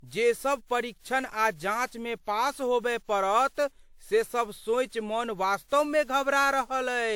जे सभ परीक्षण आ जाँचमे पास होबय पड़त से सब सोचि मन वास्तवमे घबरा रहल